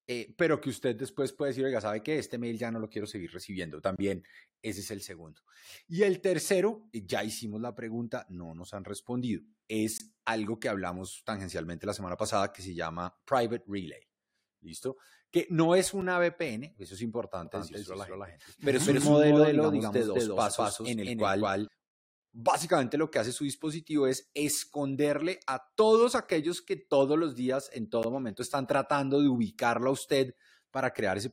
eh, pero que usted después puede decir, oiga, sabe que este mail ya no lo quiero seguir recibiendo. También ese es el segundo. Y el tercero, eh, ya hicimos la pregunta, no nos han respondido. Es algo que hablamos tangencialmente la semana pasada que se llama Private Relay. ¿Listo? Que no es una VPN, eso es importante decírselo a la gente, pero es un modelo, digamos, de dos pasos en el cual básicamente lo que hace su dispositivo es esconderle a todos aquellos que todos los días, en todo momento, están tratando de ubicarlo a usted para crear ese